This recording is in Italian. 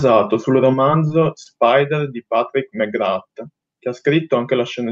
basato sul romanzo "Spider" di Patrick McGrath, che ha scritto anche la